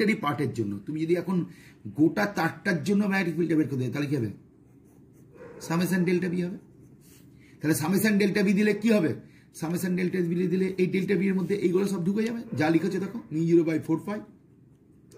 পার্টের জন্য তুমি যদি এখন গোটা তারটার জন্য ম্যাগনেটিক ফিল্ডটা বের করে দেবে তাহলে কি হবে সামেসান ডেল্টা বি হবে তাহলে সামেসান ডেল্টা বি দিলে কি হবে সামেসান ডেল্টা বি দিলে এই ডেল্টা বি এর মধ্যে এইগুলো সব ঢুকে যাবে যা লিখেছে দেখো নি জিরো বাই ফোর ফাইভ